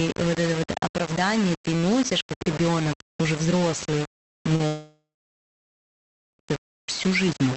вот это вот оправдание ты носишь как ребенок, уже взрослый, но всю жизнь можешь